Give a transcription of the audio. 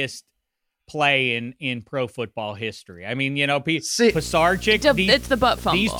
play in in pro football history? I mean, you know, P- See, It's, it's the butt fumble. These